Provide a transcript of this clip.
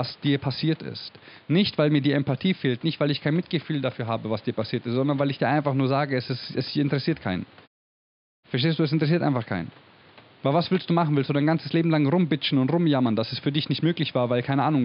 was dir passiert ist. Nicht, weil mir die Empathie fehlt, nicht, weil ich kein Mitgefühl dafür habe, was dir passiert ist, sondern weil ich dir einfach nur sage, es, ist, es interessiert keinen. Verstehst du, es interessiert einfach keinen. Weil was willst du machen? Willst du dein ganzes Leben lang rumbitschen und rumjammern, dass es für dich nicht möglich war, weil, keine Ahnung,